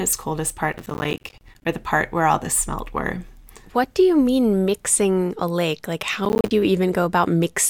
coldest part of the lake or the part where all the smelt were. What do you mean mixing a lake? Like, how would you even go about mixing